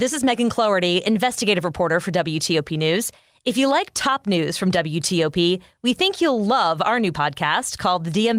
this is Megan Cloherty, investigative reporter for WTOP News. If you like top news from WTOP, we think you'll love our new podcast called The